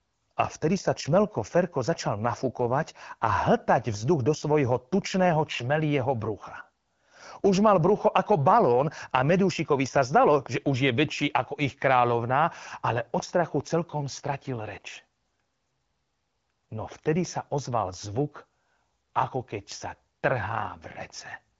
A vtedy sa čmelko Ferko začal nafúkovať a hltať vzduch do svojho tučného čmelieho brucha. Už mal brucho ako balón a Medúšikovi sa zdalo, že už je väčší ako ich královná, ale od strachu celkom stratil reč. No vtedy sa ozval zvuk, ako keď sa trhá v rece.